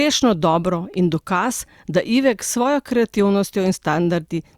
Pregrešno dobro in dokaz, da Ivek s svojo kreativnostjo in standardi